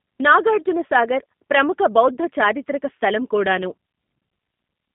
నాగార్జునసాగర్ ప్రముఖ బౌద్ధ చారిత్రక స్థలం కూడాను.